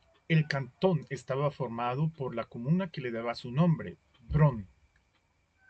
El cantón estaba formado por la comuna que le daba su nombre, Bron.